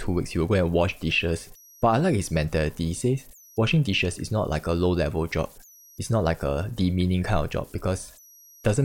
two weeks he will go and wash dishes. But I like his mentality. He says washing dishes is not like a low level job. It's not like a demeaning kind of job because doesn't